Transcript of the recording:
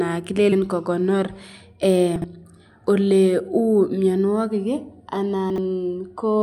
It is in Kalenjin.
anan kilelen kogonor ole uu mianwogik anan ko